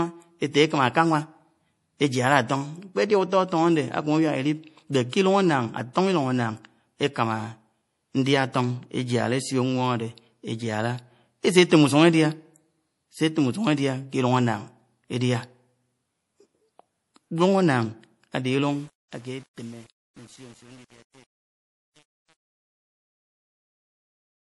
ete ékámá aḱaẃa ejiala aton, akpediá uto áton áde, ákémé úwiak llip ádé kìlung ánnáng áton llúng ánnáng ekama ñdia áton ejiala ebio, nwon ade esetem, usun edia ke llúng ánnáng ediá llúng ánnáng adé llúng aké eteme mme ñsiọ nlidiá éti éti. Se nkala nnam mme iliano ibaha